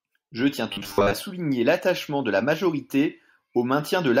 Je tiens toutefois à souligner l’attachement de la majorité au maintien de